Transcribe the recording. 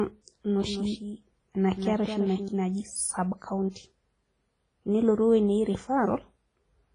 inoshi keetae oshi inaaji sub county. tenilotu ewueji neji referral